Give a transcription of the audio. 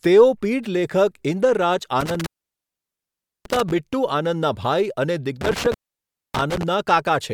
તેઓ પીઢ લેખક ઈન્દર રાજ બિટ્ટુ આનંદના ભાઈ અને આનંદના કાકા છે.